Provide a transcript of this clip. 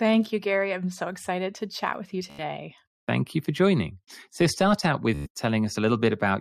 Thank you, Gary. I'm so excited to chat with you today. Thank you for joining. So, start out with telling us a little bit about